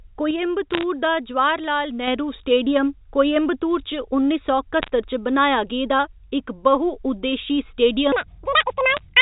कोयंबतूर दा जवाहरलाल नेहरू स्टेडियम कोयंबतूर च उन्नी सौ कत्तर च बनाया गेदा इक बहु उद्देशी स्टेडियम ऐ जेह्‌दा इस्तेमाल